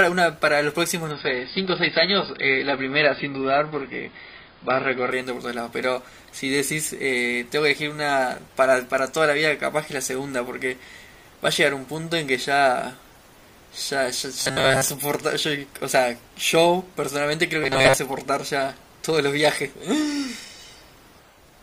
una, para los próximos, no sé, 5 o 6 años, eh, la primera, sin dudar, porque vas recorriendo por todos lados. Pero si decís, eh, tengo que elegir una para, para toda la vida, capaz que la segunda, porque va a llegar un punto en que ya, ya, ya, ya no voy a soportar. yo- o sea, yo personalmente creo que no voy a soportar ya todos los viajes.